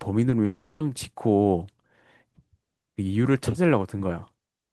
범인으로 확정 짓고 그 이유를 찾으려고 든 거야.